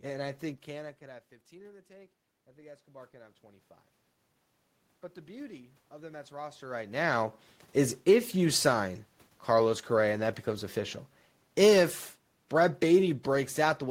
And I think Canha could have 15 in the tank. I think Escobar can have 25. But the beauty of the Mets roster right now is if you sign Carlos Correa and that becomes official, if Brett Baty breaks out the